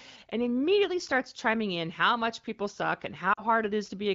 and immediately starts chiming in how much people suck and how hard it is to be a